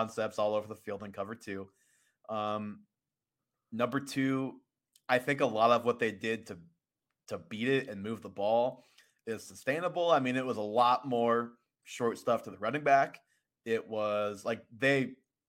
concepts all over the field than cover two. Um, number two, I think a lot of what they did to to beat it and move the ball is sustainable. I mean, it was a lot more short stuff to the running back. It was like they